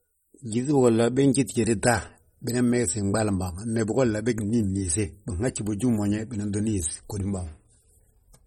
Gyíŧi bogolla bég njéti jédr ta binan megesi nɓaalim bàa ma. Mee bigolla bégi nníisniise binhaji boji umoñe binan to níis ghódim bàa ma.